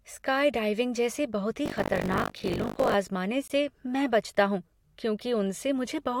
skydiving जैसे बहुत ही खतरनाक खेलों को आजमाने से मैं बचाता हूँ क्योंकि उनसे मुझे बहुत